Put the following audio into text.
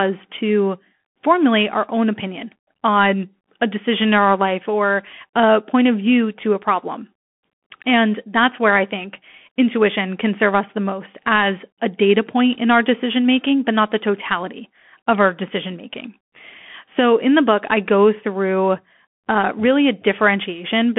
to formulate our own opinion on a decision in our life or a point of view to a problem. And that's where I think intuition can serve us the most as a data point in our decision making, but not the totality of our decision making. So in the book, I go through uh, really a differentiation